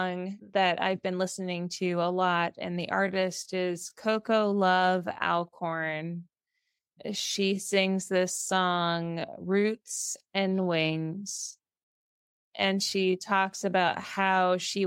that I've been listening to a lot, and the artist is Coco Love Alcorn. She sings this song, Roots and Wings. And she talks about how she